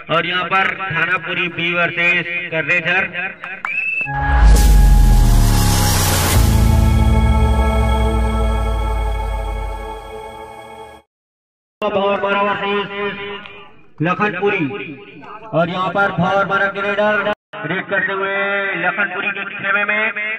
और यहाँ पर थानापुरी बी वर्सेस कर रहे रेजर बराबर लखनपुरी और यहाँ पर फॉर मारा ग्रेडर रेड करते हुए लखनपुरी के खेमे में